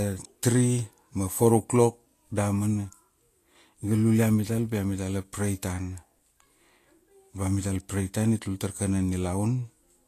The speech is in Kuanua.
three ma four o'clock damana, iga lulia mital pi amitala prei tana, ba mital prei tana i tul tar kana nilaun,